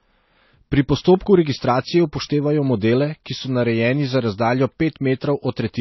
Pri postopku registracije upoštevajo modele, ki so narejeni za razdaljo pet metrov od